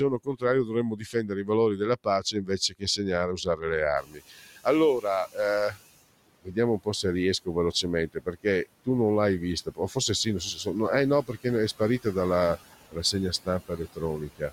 sono contrario, dovremmo difendere i valori della pace invece che insegnare a usare le armi. Allora, eh, vediamo un po' se riesco velocemente, perché tu non l'hai vista, forse sì, non so se sono, eh no, perché è sparita dalla rassegna stampa elettronica,